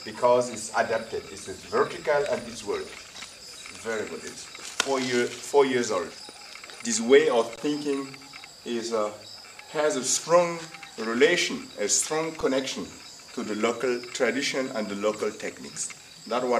because it's adapted. It's vertical and it's work. Very good. It's four, year, four years old. This way of thinking is, uh, has a strong relation, a strong connection to the local tradition and the local techniques. That's what